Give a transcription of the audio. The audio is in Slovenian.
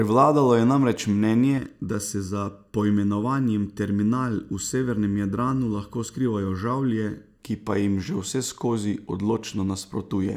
Prevladalo je namreč mnenje, da se za poimenovanjem terminal v Severnem Jadranu lahko skrivajo Žavlje, ki pa jim že vseskozi odločno nasprotuje.